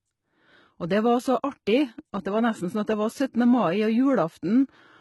Og det var så artig at det var nesten sånn at det var syttende mai og julaften